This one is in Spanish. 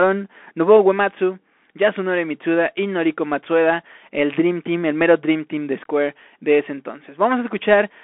Nobuo Uematsu, Yasunori Mitsuda y Noriko Matsueda, el Dream Team, el mero Dream Team de Square de ese entonces. Vamos a escuchar